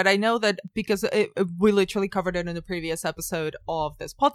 I know that because it, we literally covered it in the previous episode of this